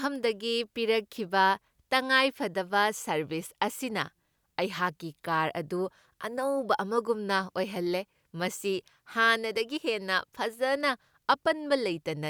ꯁꯦꯝꯐꯝꯗꯒꯤ ꯄꯤꯔꯛꯈꯤꯕ ꯇꯪꯉꯥꯏꯐꯗꯕ ꯁꯔꯕꯤꯁ ꯑꯁꯤꯅ ꯑꯩꯍꯥꯛꯀꯤ ꯀꯥꯔ ꯑꯗꯨ ꯑꯅꯧꯕ ꯑꯃꯒꯨꯝꯅ ꯑꯣꯏꯍꯜꯂꯦ, ꯃꯁꯤ ꯍꯥꯟꯅꯗꯒꯤ ꯍꯦꯟꯅ ꯐꯖꯅ ꯑꯄꯟꯕ ꯂꯩꯇꯅ